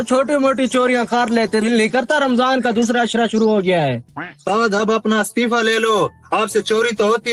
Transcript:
छोटी मोटी चोरियां कर लेते दिल नहीं करता रमजान का दूसरा अशरा शुरू हो गया है साद अब अपना इस्तीफा ले लो आपसे चोरी तो होती